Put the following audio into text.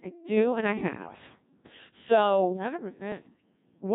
I do and I have. So, 100%. What